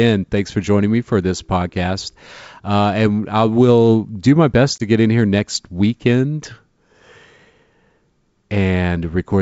thanks for joining me for this podcast. Uh, and I will do my best to get in here next weekend and record